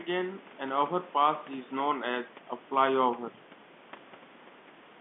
Britain, an overpass is known as a flyover